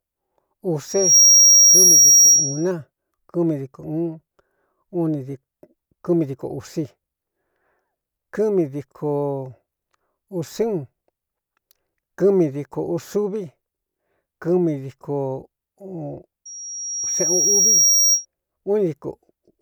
use kɨmi diko ūna kɨ́mi diko ūun undkɨmi diko usi kɨmi diko usɨ́un kɨmi diko ūsuví kɨ mi dkoseꞌꞌuun uví uni diko